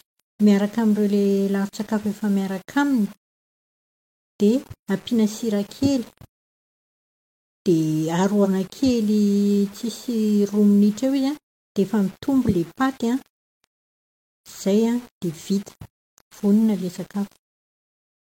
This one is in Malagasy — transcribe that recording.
miarak amin'ireo ilay laron-tsakafo efa miaraka aminy. Dia ampiana sira kely. Dia aroharoana kely tsisy roa minitra eo izy an, dia efa mitombo ilay paty an, izay dia vita. Vonona ilay sakafo.